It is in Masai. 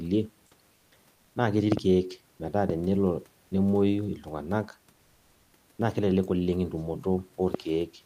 naa ketii irkeek metaa tenelo nemueu iltung'anak naa kelelek oleng entumoto orkeek